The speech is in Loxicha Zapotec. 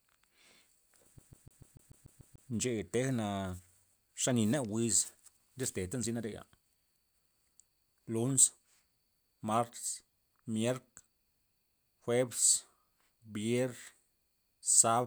Ncheya tejna, xa nina wyz diste ta nzyna reya luns mars mierk jueps vier sab